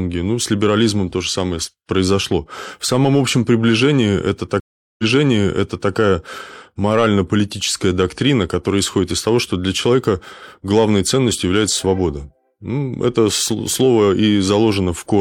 Ну, с либерализмом то же самое произошло. В самом общем приближении это такая морально-политическая доктрина, которая исходит из того, что для человека главной ценностью является свобода. Ну, это слово и заложено в